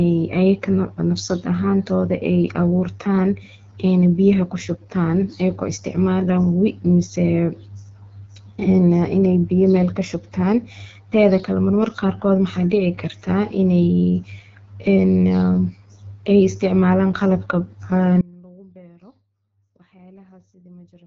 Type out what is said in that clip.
Inay ayagana nafsad ahantoda aburta, ini biyaxa kushubtan ayago isticmaalayan wowoo mise Inay biya Mel kushubtan, mar Marka qaarkodh Inay een isticmalan qalabka een